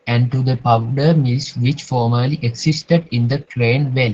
and to the powder mills which formerly existed in the Crane Valley.